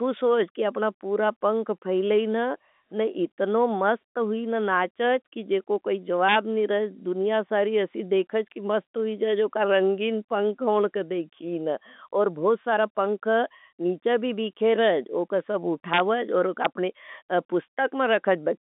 खुस होज अपना पूरा पंख फैलाई न, इतनो मस्त हुई न नाचज। कि जे को कोई जवाब निरज, दुनिया सारी असी देखज की मस्त हुई जज, उका रंगीन पंख होनक देखी न। और बहुत सारा पंख नीचे भी बीखे रह, उका सब उठावज, उका अपने पुस्तक में रखज